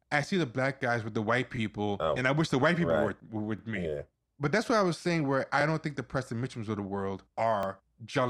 I see the black guys with the white people, oh, and I wish the white people right. were, were, with me. Yeah. But that's what I was saying, where I don't think the Preston Mitchums of the world are jealous